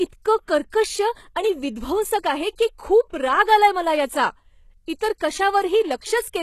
इतकं कर्कश्श आणि विध्वंसक आहे की खूप राग आलाय मला याचा. इतर कशावरही लक्षच